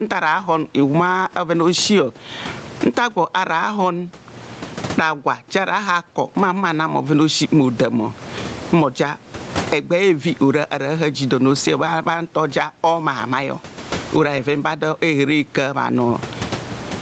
ra hom i wum a'bhoven a'osi nta gwo ara hon rag wa jaraha kor mmana bhoven a'osi mma bhodam, mmoja evba evi ora ara ha ji don a'ose bhanta oja omamai ora bhe ven bado ehereka bhanor.